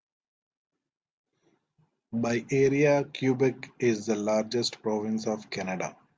By area, Quebec is the largest province of Canada.